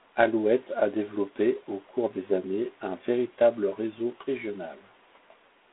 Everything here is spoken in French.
Alouette a développé au cours des années un véritable réseau régional.